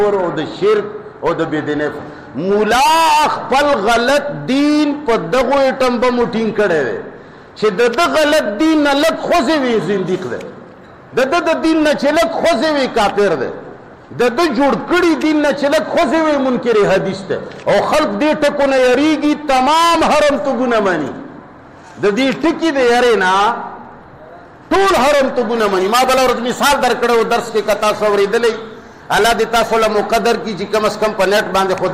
او د شرک او د بدنف مولا خپل غلط دین په دغه ټم په موټینګ کړي وي چې د غلط دین نه لک خوځي وي زنديق ده د د دین نه چې لک خوځي وي کافر ده د د جوړ کړي دین نه چې لک خوځي وي منکر حدیث ته او خلق دې ټکو نه یریږي تمام حرم تو ګونه مانی د دې ټکی دې یری نه ټول حرم تو ګونه مانی ما بل ورځ مثال درکړو درس کې کتا سو ورېدلې الله دې تاسو له مقدر کی چې کم اس کم په نت باندې خو